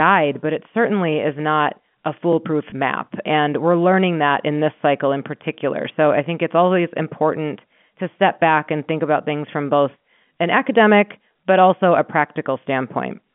guide, but it certainly is not a foolproof map. And we're learning that in this cycle in particular. So I think it's always important to step back and think about things from both an academic, but also a practical standpoint.